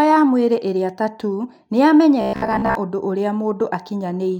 ya mwĩrĩ ĩrĩa ya tattoo ni yamenyekaga na ũndũ ũrĩa mũndũ akinyanĩirie.